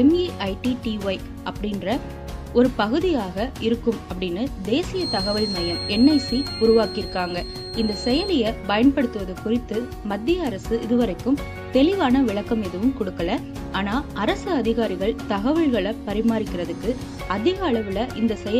எம்இஐடிடிஒய் e அப்படின்ற ஒரு பகுதியாக இருக்கும் அப்படின்னு தேசிய தகவல் மையம் என்ஐசி உருவாக்கியிருக்காங்க இந்த செயலியை பயன்படுத்துவது குறித்து மத்திய அரசு இதுவரைக்கும் தெளிவான விளக்கம் எதுவும் கொடுக்கல ஆனா அரசு அதிகாரிகள் தகவல்களை பரிமாறிக்கிறதுக்கு அதிக அளவுல இந்த